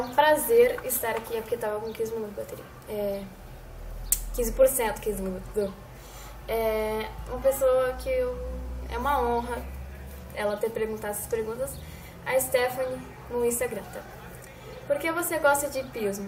um prazer estar aqui, é porque tava com 15 minutos de bateria. É. 15%, 15 minutos. É uma pessoa que eu, é uma honra ela ter perguntado essas perguntas. A Stephanie no Instagram, tá? Por que você gosta de pismo?